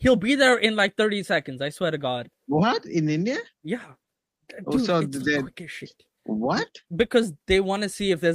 he'll be there in like 30 seconds i swear to god what in india yeah oh, Dude, oh, so it's the shit. what because they want to see if there's